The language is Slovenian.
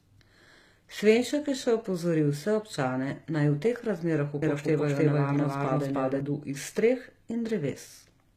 Svenšek je še opozoril vse občane, naj v teh razmerah upoštevajo nevarnost padanja ledu iz streh in dreves.